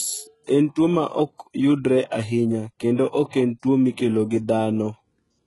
(NCM) en tuwo ma ok yudre ahinya, kendo ok en tuwo mikelo gi dhano.